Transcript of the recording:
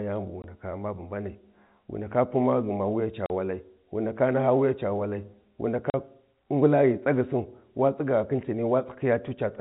ta wuyani bu mbanai, wu ndaka kuma gma wuya ca walai wu ndaka naha wuya ca walai, wu ndaka ngula ghi tsaghi sin wa tsiga ghu khin khini wa tsikhiya tu ca